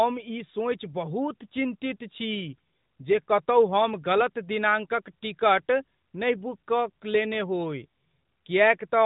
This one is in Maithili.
हम ई सोचि बहुत चिन्तित छी जे कतहुँ हम गलत दिनांकक टिकट नहि बुक कऽ लेने होइ किएकतँ